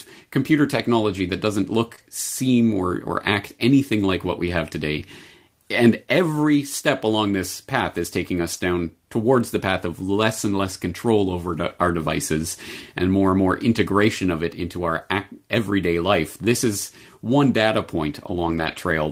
computer technology that doesn't look, seem, or or act anything like what we have today and every step along this path is taking us down towards the path of less and less control over our devices and more and more integration of it into our everyday life. This is one data point along that trail